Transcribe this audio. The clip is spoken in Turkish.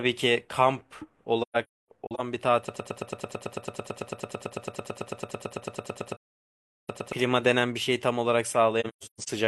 tabii ki kamp olarak olan bir tatil klima denen bir şeyi tam olarak sağlayamıyorsun. Sıcakta